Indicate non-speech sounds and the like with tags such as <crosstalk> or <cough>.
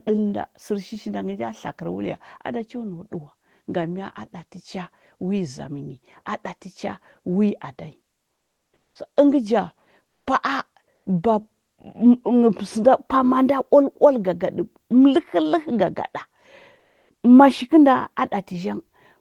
ɗɚl nda sɚr shishi nda ngɚ nja tlakɚ wulya, ada cho nau ɗɚwa, ngam mya aɗa tɚcha wi zamɚ nyi, a ɗa tɚcha wi ada nyi ɚngɚ ja pa’a <unintelligible> pama nda lual’ual gagaɗa lɚhɚ lɚhɚ gagaɗa mashi kɚnda a ɗatɚ zhang